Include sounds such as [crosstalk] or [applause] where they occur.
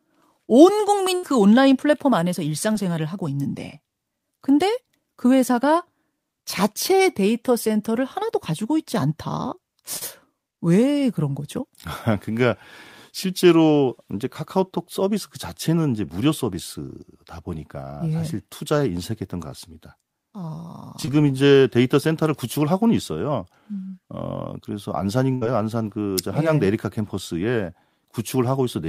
온 국민이 그 온라인 플랫폼 안에서 일상생활을 하고 있는데 근데 그 회사가 자체 데이터 센터를 하나도 가지고 있지 않다. 왜 그런 거죠? [laughs] 그러니까 실제로 이제 카카오톡 서비스 그 자체는 이제 무료 서비스다 보니까 예. 사실 투자에 인색했던 것 같습니다. 아... 지금 이제 데이터 센터를 구축을 하고는 있어요. 음. 어 그래서 안산인가요? 안산 그 한양 예. 내리카 캠퍼스에 구축을 하고 있어